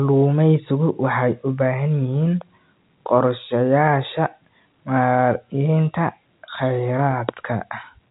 Kalluumaysigu waxay u baahan yihiin qorshayaasha maaraynta khayraadka.